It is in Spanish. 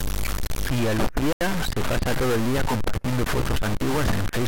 Tía Lucía se pasa todo el día compartiendo fotos antiguas en